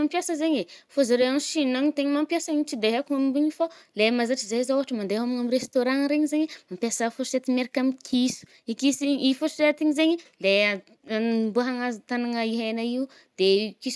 mampiasa zaigny e, fô zare agny Chine agny tegna mampiasa anigny. Tsy de aiko momban’igny fô, le mazatra zahe zao ôhatra mande amy restaurant regny zaigny, mampiasa fourchette miaraka amy kiso i kiso igny fourchette igny zaigny i le agnambôàhagnazy tanagna hegna io de i kiso